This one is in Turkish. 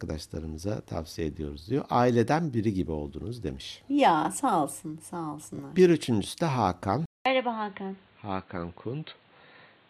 arkadaşlarımıza tavsiye ediyoruz diyor. Aileden biri gibi oldunuz demiş. Ya sağ olsun sağ olsunlar. Bir üçüncüsü de Hakan. Merhaba Hakan. Hakan Kunt.